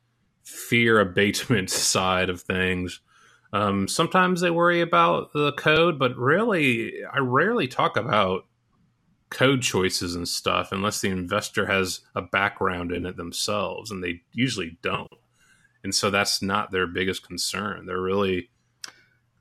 fear abatement side of things um, sometimes they worry about the code, but really, I rarely talk about code choices and stuff unless the investor has a background in it themselves, and they usually don't. And so that's not their biggest concern. They're really